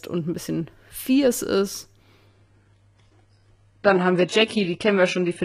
und ein bisschen fierce ist. Dann haben wir Jackie, die kennen wir schon, die